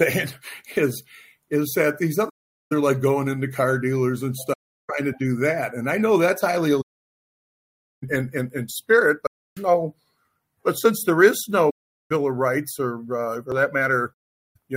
saying is is that these other are like going into car dealers and stuff trying to do that. And I know that's highly in, in, in, spirit, but no, but since there is no Bill of Rights or uh, for that matter, you